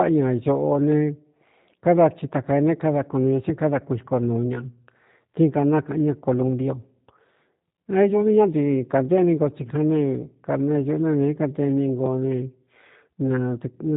váꞌa ña ñoꞌo ne káda tsi takaéne káda kun nu ñā téé káda kuiko nuu ña tsí kaꞌan nákaꞌan ña columbio éé ñuꞌu ne ñá ntɨɨ kānteni ngo tikaan ne kanee ñuꞌu ne neé kanteni ngo ne nedɨkɨ